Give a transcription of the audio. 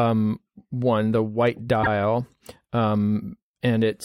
um, one, the white dial, um, and